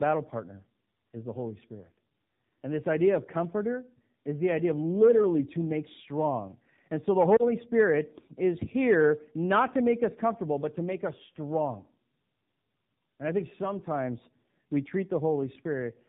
battle partner is the Holy Spirit. And this idea of comforter is the idea of literally to make strong. And so the Holy Spirit is here not to make us comfortable, but to make us strong. And I think sometimes we treat the Holy Spirit